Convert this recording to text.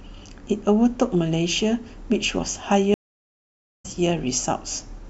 IT overtook Malaysia which was higher last year's results